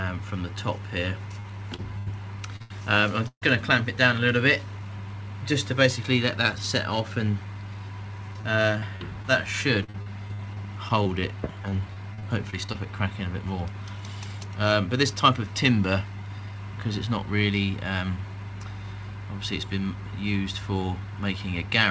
um, from the top here. Um, I'm just going to clamp it down a little bit just to basically let that set off and uh, that should hold it and hopefully stop it cracking a bit more um, but this type of timber because it's not really um, obviously it's been used for making a